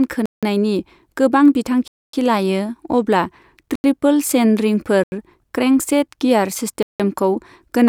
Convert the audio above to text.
मानखोनायनि गोबां बिथांखि लायो, अब्ला ट्रिपल चेन रिंफोर क्रेंकसेट गियार सिस्टेमखौ